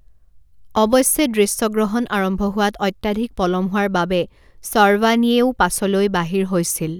অৱশ্যে দৃশ্যগ্ৰহণ আৰম্ভ হোৱাত অত্যাধিক পলম হোৱাৰ বাবে শৰ্ৱানীয়েও পাছলৈ বাহিৰ হৈছিল।